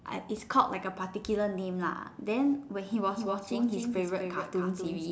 I it's called like a particular name lah then when he was watching his favorite cartoon T_V